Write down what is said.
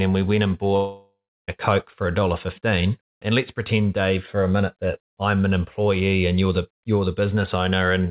and we went and bought of Coke for $1.15, and let's pretend, Dave, for a minute that I'm an employee and you're the you're the business owner and